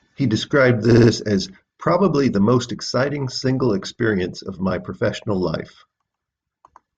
He described this as "probably the most exciting single experience of my professional life".